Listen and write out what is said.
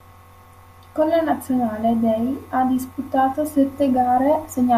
Con la nazionale dei ha disputato sette gare, segnando